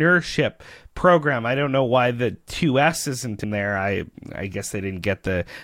program. I don't know why the 2S isn't in there. I I guess they didn't get the